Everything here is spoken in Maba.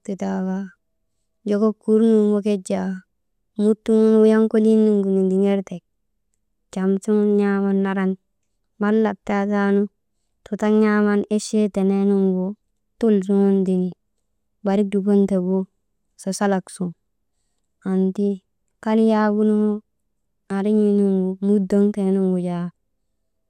titaakaa joko kur nurŋok yak jaa mut tuŋun wuyan kolii nuŋgu nidigertek cam suŋu n̰aaman naran mallak taa taanu tutuk n̰aaman echee teneenuŋgu tul suŋun ndenin barik drubontegu sasalak sun anti kal yaagunu andrun̰iinuŋgu mut doŋ teenu jaa